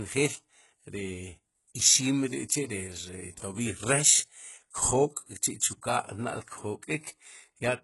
njeel ri ixiim ixiim re ri chi ri toviy rex kjok'k'chi'chu kaa' nál kjok'ik, ya